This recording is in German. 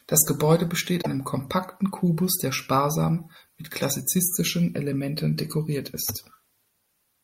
Das Gebäude besteht einem kompakten Kubus, der sparsam mit klassizistischen Elementen dekoriert ist.